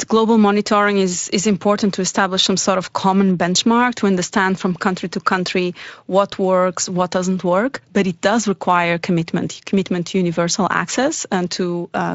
global monitoring is is important to establish some sort of common benchmark to understand from country to country what works, what doesn't work. But it does require commitment, commitment to universal access and to uh,